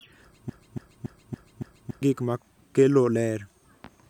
gik makelo ler